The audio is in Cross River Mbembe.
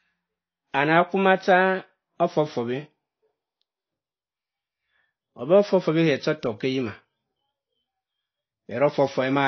ama kwu macha offob fobbi obor offob-fobbi ke ochi ọttọhk ke eyima but offob fobbi ma